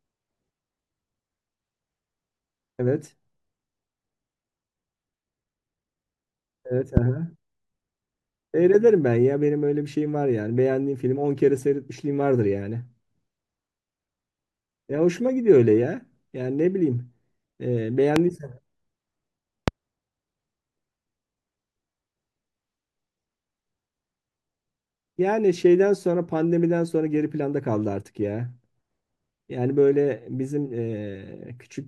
Evet. Evet. Aha. Seyrederim ben ya. Benim öyle bir şeyim var yani. Beğendiğim filmi 10 kere seyretmişliğim vardır yani. Ya hoşuma gidiyor öyle ya. Yani ne bileyim. Ee, beğendiysen. Yani şeyden sonra pandemiden sonra geri planda kaldı artık ya. Yani böyle bizim eee, küçük